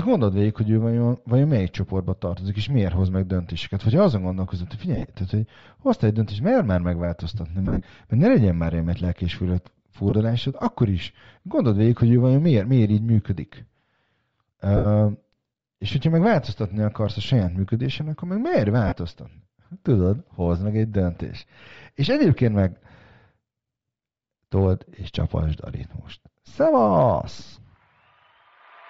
gondold végig, hogy ő vajon, vajon melyik csoportba tartozik, és miért hoz meg döntéseket. Vagy azon gondolkozott, hogy figyelj, tehát, hogy hozta egy döntést, miért már megváltoztatni meg, mert ne legyen már ilyen lelki és akkor is gondold végig, hogy ő vajon miért, miért így működik. Ö, és hogyha meg változtatni akarsz a saját működésen, akkor meg miért változtatni? Tudod, hozd meg egy döntés. És egyébként meg told és csapasd a ritmust. Szevasz!